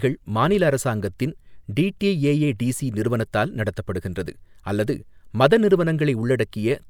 மாநில அரசாங்கத்தின் டிடிஏஏடிசி நிறுவனத்தால் நடத்தப்படுகின்றது, அல்லது மத நிறுவனங்களை உள்ளடக்கிய